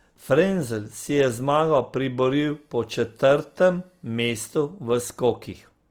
Frenzel si je zmago priboril po četrtem mestu v skokih.